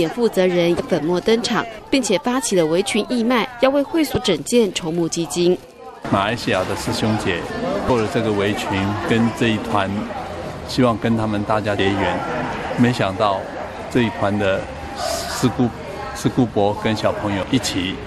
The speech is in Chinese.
负责人粉墨登场，并且发起了围裙义卖，要为会所整建筹募基金。马来西亚的师兄姐做了这个围裙，跟这一团，希望跟他们大家结缘。没想到这一团的事故。是顾博跟小朋友一起